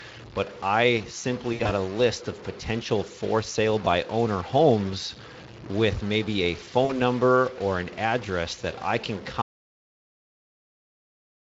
but I simply got a list of potential for sale by owner homes with maybe a phone number or an address that I can contact